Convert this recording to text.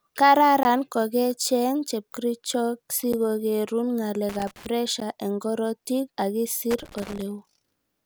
Kararan kokecheng chepkerichot sikokerun ngalekap pressure eng korotik akisir oleu